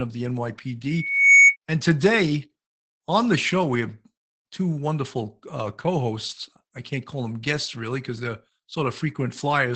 of the NYPD. And today on the show, we have two wonderful uh, co hosts. I can't call them guests really because they're sort of frequent flyers.